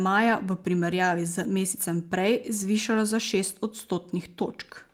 maja v primerjavi z mesecem prej zvišalo za šest odstotnih točk.